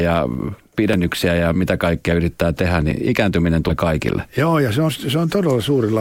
ja pidennyksiä ja mitä kaikkea yrittää tehdä, niin ikääntyminen tulee kaikille. Joo, ja se on, se on todella suuri